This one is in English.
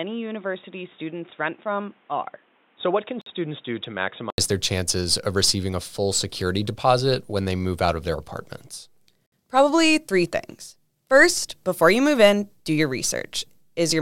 many university students rent from are. So, what can students do to maximize their chances of receiving a full security deposit when they move out of their apartments? Probably three things. First, before you move in, do your research is your